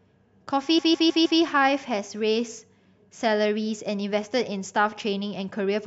Coffee Hive has raised salaries and invested in staff training and career